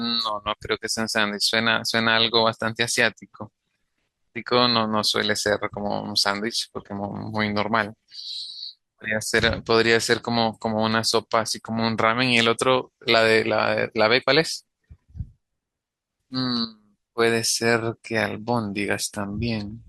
No, no creo que sea un sándwich. Suena, suena algo bastante asiático. asiático no, no suele ser como un sándwich, porque es muy normal. Podría ser, podría ser como, como una sopa, así como un ramen. Y el otro, la de la, de- la B, ¿cuál es? Mm, puede ser que albóndigas también.